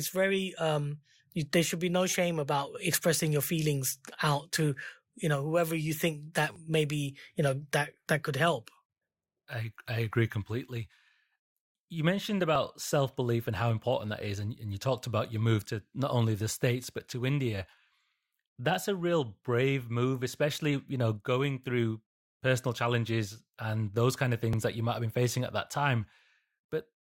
it's very um you, there should be no shame about expressing your feelings out to you know whoever you think that maybe you know that that could help i i agree completely you mentioned about self belief and how important that is, and, and you talked about your move to not only the States, but to India. That's a real brave move, especially, you know, going through personal challenges and those kind of things that you might have been facing at that time. But